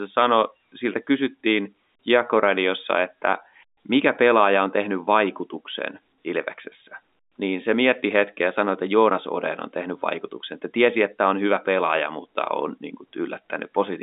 se sanoi, siltä kysyttiin Jakoradiossa, että mikä pelaaja on tehnyt vaikutuksen Ilveksessä niin se mietti hetkeä ja sanoi, että Joonas Oden on tehnyt vaikutuksen, että tiesi, että on hyvä pelaaja, mutta on niin kuin, yllättänyt